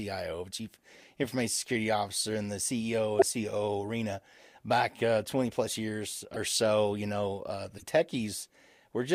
CIO, Chief Information Security Officer, and the CEO, a arena back uh, 20 plus years or so, you know, uh, the techies were